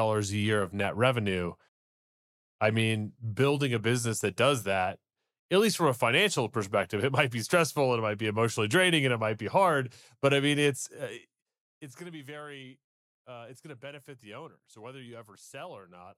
dollars a year of net revenue i mean building a business that does that at least from a financial perspective it might be stressful and it might be emotionally draining and it might be hard but i mean it's uh, it's going to be very uh, it's going to benefit the owner so whether you ever sell or not